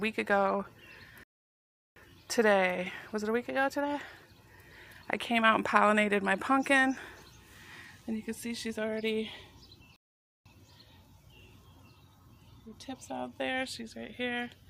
week ago today. Was it a week ago today? I came out and pollinated my pumpkin. And you can see she's already, tip's out there, she's right here.